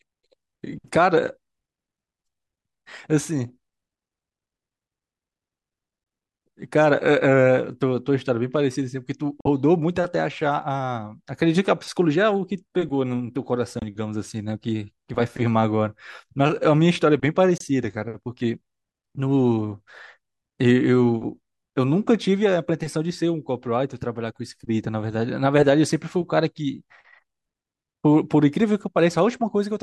Cara, assim. Cara, é, é, tua, tua história é bem parecida, assim, porque tu rodou muito até achar a... Acredito que a psicologia é o que pegou no teu coração, digamos assim, né? Que, que vai firmar agora. Mas a minha história é bem parecida, cara, porque no... Eu, eu, eu nunca tive a pretensão de ser um copywriter, trabalhar com escrita, na verdade. Na verdade, eu sempre fui o cara que, por, por incrível que pareça, a última coisa que eu